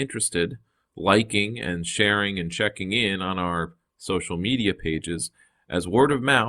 interested, liking and sharing and checking in on our social media pages, as word of mouth